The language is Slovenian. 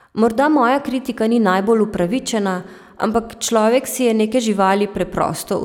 Morda moja kritika ni najbolj upravičena, ampak človek si je neke živali preprosto